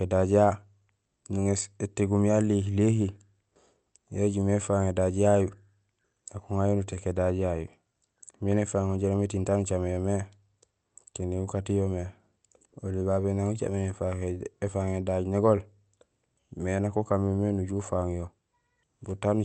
édaaj ya, nuŋéés étégum ya léhiléhi, yajumé éfaaŋ édaaj yayu, nak uŋayo nufaaŋ édaaj yayu, miin éfaaŋ yo jaraam étiiŋ taan ucaméén yo mé kinding ukaat yo mé. Oli babé éni ucaméén éfaaŋ édaaj négool, nak ukaan mémé nuju ufaaŋ yo bu taan